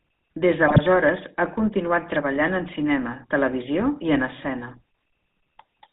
Des d’aleshores ha continuat treballant en cinema, televisió i en escena.